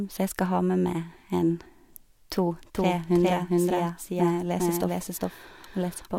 Så jeg skal ha med meg en to tre hundre sider med lesestoff å lese på.